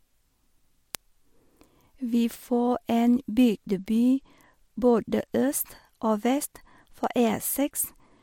Vi får en bygdeby både øst og vest for E6,